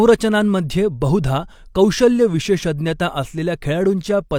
संरचनांमध्ये बहुधा कौशल्य विशेषज्ञता असलेल्या खेळाडूंच्या